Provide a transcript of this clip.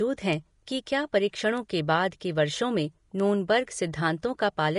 हैं कि क्या परीक्षणों के बाद के वर्षों में नूर्नबर्ग सिद्धांतों का पालन